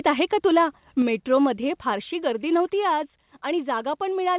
आहे का तुला, मेट्रोमध्ये फारशी गर्दी नव्हती आज आणि जागा पण मिळाली